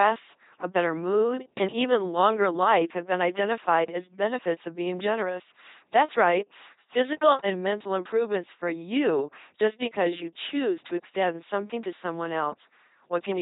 stress, a better mood, and even longer life have been identified as benefits of being generous. That's right, physical and mental improvements for you just because you choose to extend something to someone else. What can you